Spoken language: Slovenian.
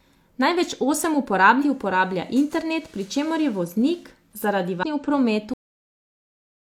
Največ osem uporabnikov uporabljala internet, pri čemer je voznik zaradi v prometu